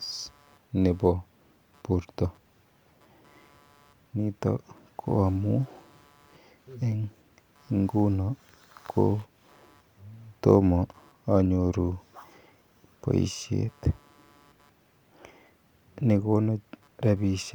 nepo porto. Nitok ko amu eng' inguni , toma anyoru poishet ne kona rapishek